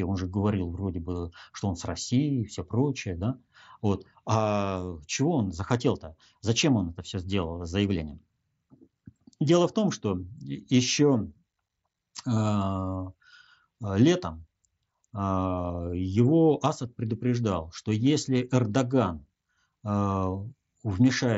он же говорил вроде бы, что он с Россией и все прочее, да? Вот. А чего он захотел-то? Зачем он это все сделал, заявление? Дело в том, что еще э, а, летом э, его Асад предупреждал, что если Эрдоган э, вмешается